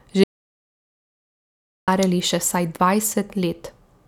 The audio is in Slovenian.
ustvarjali še vsaj dvajset let.